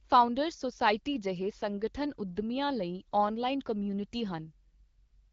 Founders society ਜਿਹੇ ਸੰਗਠਨ ਉੱਦਮੀਆਂ ਲਈ ਔਨਲਾਈਨ ਕਮਿਊਨਿਟੀ ਹਨ।